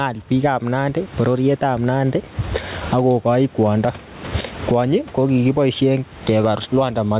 biikap Nandi, bororietab kwodo. Kwonyi, ko kikiboisien kebar Lwanda